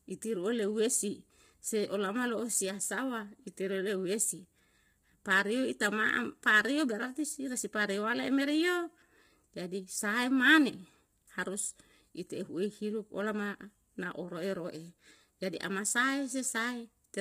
itiruwe leuwe si se olama lo'o siyasawa, itere leuwesi. Pariyo itamaam pariyo berarti si resipari wale mere yo, jadi sae mane harus ite uwe hidup olama na oro'e ro'e, jadi amasae, se sae